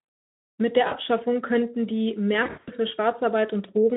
Mit der Abschaffung könnten die „Märkte für Schwarzarbeit und Drogen